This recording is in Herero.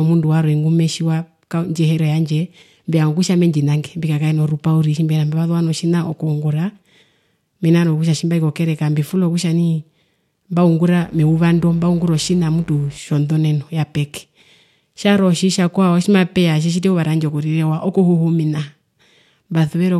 yomundu warwe ngumetjiwa ndjiheri oyandje mbivanga kutja mendjinange mbikakare norupa uriri tjimbehena mbavasewa notjina okungura mena rokutja tjimbai kokereka mbifula kutja nai mbaungura meuva ndo mbaungura otjina mutu tjondoneno yapeke tjarwe otjitjakwao tjimapeya atjitjiti euva randje okurira ewa okuhuhumina mbasuvera